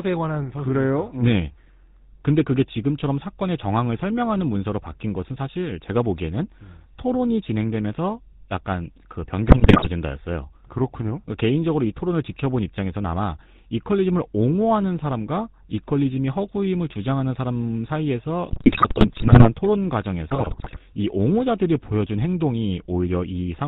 것에 관한 서술. 그래요? 음. 네. 근데 그게 지금처럼 사건의 정황을 설명하는 문서로 바뀐 것은 사실 제가 보기에는 토론이 진행되면서 약간 그 변경된 어젠다였어요. 그렇군요. 개인적으로 이 토론을 지켜본 입장에서는 아마 이퀄리즘을 옹호하는 사람과 이퀄리즘이 허구임을 주장하는 사람 사이에서 있었던 지난한 토론 과정에서 이 옹호자들이 보여준 행동이 오히려 이